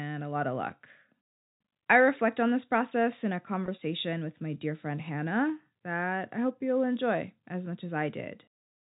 and a lot of luck. I reflect on this process in a conversation with my dear friend Hannah that I hope you'll enjoy as much as I did.